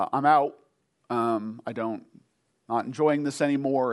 I'm out, um, I don't, not enjoying this anymore,